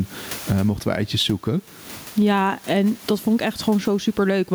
eh, mochten we eitjes zoeken. Ja, en dat vond ik echt gewoon zo super leuk.